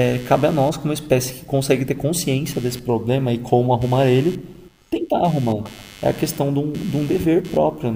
é, cabe a nós, como espécie que consegue ter consciência desse problema e como arrumar ele, tentar arrumar. um. É a questão de um, de um dever próprio,